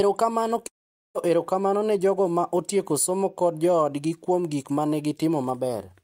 erokamano erokamano ne jogo ma otieko somo kod joodgi kuom gik ma ne gitimo maber.